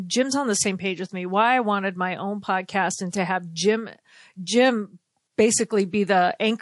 jim's on the same page with me why i wanted my own podcast and to have jim jim basically be the